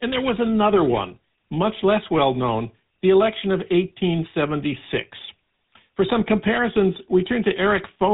and there was another one, much less well known, the election of 1876. For some comparisons, we turn to Eric Foner,